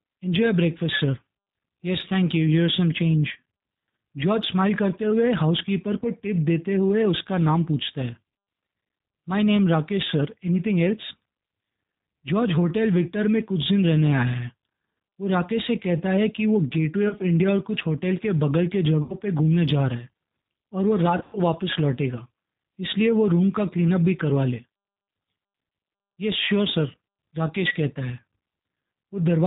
Enjoy your breakfast, sir. Yes thank you your some change George smile करते हुए housekeeper को tip देते हुए उसका नाम पूछता है my name Rakesh sir anything else George hotel Victor में कुछ दिन रहने आया है वो राकेश से कहता है कि वो गेटवे ऑफ इंडिया और कुछ होटल के बगल के जगहों पे घूमने जा रहा है और वो रात को वापस लौटेगा इसलिए वो रूम का क्लीनअप भी करवा ले ये श्योर सर राकेश कहता है वो दरवाजे